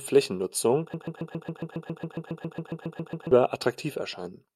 Flächennutzung Arbeitgeber attraktiv erscheinen.